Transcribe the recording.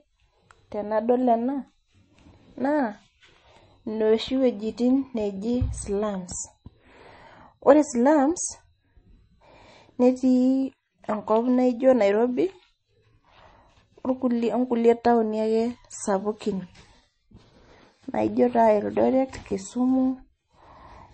tenadol ena naa enoshiwuejitin najii slums ore slums netii enkop naijio Nairobi onkulie taoni sapukin naijio ildoret Kisumu